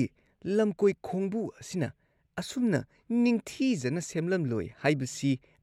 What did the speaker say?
ꯂꯝꯀꯣꯏ ꯈꯣꯡꯕꯨ ꯑꯁꯤꯅ ꯑꯁꯨꯝꯅ ꯅꯤꯡꯊꯤꯖꯅ ꯁꯦꯝꯂꯝꯂꯣꯏ ꯍꯥꯏꯕꯁꯤ